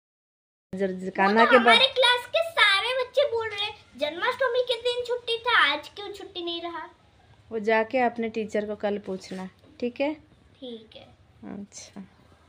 हुआ काना तो के बाद क्लास के सारे बच्चे बोल रहे जन्माष्टमी के दिन छुट्टी था आज क्यों छुट्टी नहीं रहा वो जाके अपने टीचर को कल पूछना ठीक है ठीक है अच्छा